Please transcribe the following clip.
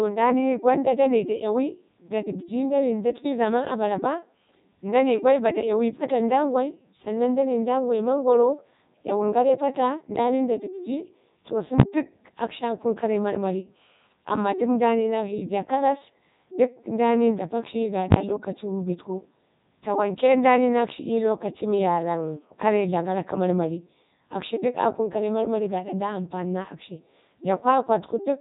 To nda ni gwanda da ni da yowi nda ɗaɓjii nda nai nda təƙi zaaman abarba, nda nai gwanda da aai da iyawi pata nda ngwai sannan nda nai nda ngwai mangoro 'yawun gare ii pata ndo dəɓjii to sən dək akshi aa kunu karre mwamari, amma dək nda ni naakshi ja karrab dək nda ni nda pakshi gaaɗa lokacu bitku tawanke nda ni na akshi ii lokaci mi waaraa karre dlamu nakshi kə marmari. Akshi dək aa kunu karre marmari gaaɗa nda ampani naa akshi. Ja kwakwa təku dək